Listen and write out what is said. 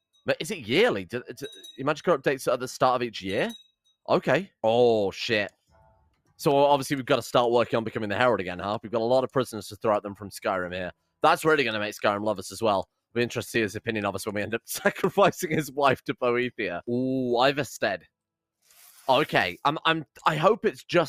But is it yearly? Do, do, Magical updates at the start of each year? Okay. Oh, shit. So obviously we've got to start working on becoming the Herald again, huh? We've got a lot of prisoners to throw at them from Skyrim here. That's really going to make Skyrim love us as well. we interest interested to see his opinion of us when we end up sacrificing his wife to Boethia. Ooh, Ivarstead. Okay, I'm, I'm, I hope it's just